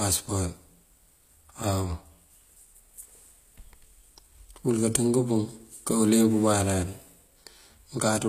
pasëpor waw. Pul kanţënk pun kënká uleemp wumbarari. Mënkáţ